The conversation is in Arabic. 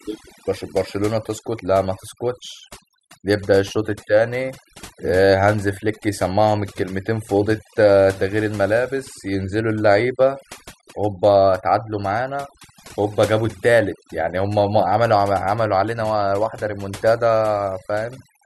برش- برشلونة تسكت لا ما تسكتش يبدأ الشوط الثاني هانز فليك يسمعهم الكلمتين في أوضة آه، تغيير الملابس ينزلوا اللعيبة هوبا تعادلوا معانا هوبا جابوا التالت يعني هم ما- عملوا عملوا علينا وا- واحدة ريمونتادا فاهم